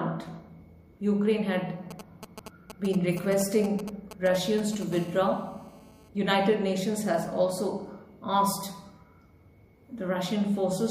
Ukraine had been requesting Russians to withdraw. United Nations has also asked the Russian forces